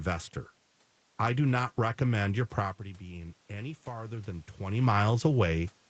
investor, I do not recommend your property being any farther than 20 miles away